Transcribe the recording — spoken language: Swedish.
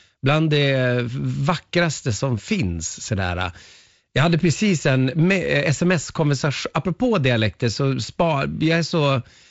bland det vackraste som finns. Sådär. Jag hade precis en eh, sms-konversation, apropå dialekter, så spa, jag är så eh,